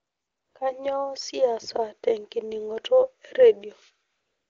kanyoo siasa te kiningoto eredio